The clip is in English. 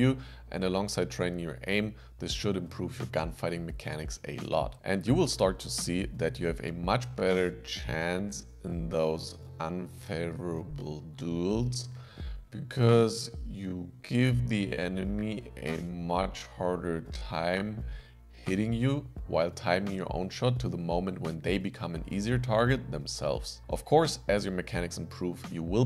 you and alongside training your aim, this should improve your gunfighting mechanics a lot. And you will start to see that you have a much better chance in those unfavorable duels because you give the enemy a much harder time hitting you while timing your own shot to the moment when they become an easier target themselves. Of course, as your mechanics improve, you will